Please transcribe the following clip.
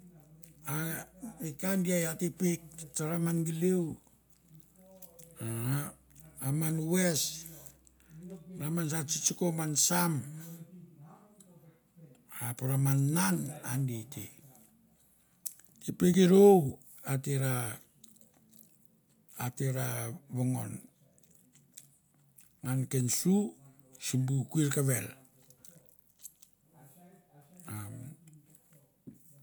Aa ah! Mi ka dih ate peuk, tana man geleu, a ah. A man ves, a man sar tsitskoh, man sam, a poro man nun a dih te. A te peuk e rou, a te na a te na vongon ngan ken su sibu kuir kevel. Ah